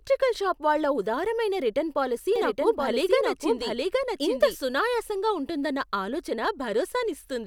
Electrical shop వాళ్ళ ఉదారమైన return policy నాకు భలేగా నచ్చింది, ఇంత సునాయాసంగా ఉంటుదన్న ఆలోచన భరోసానిస్తుంది.